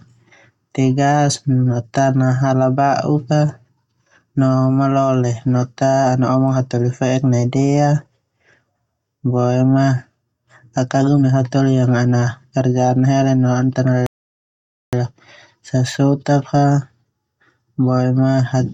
tegas no tanahal ba'uk, malole, no ana ta omong hataholi naui dea boema au kagum neu hataholi yang ana kerja nahele no ana ta nalelak sosotak.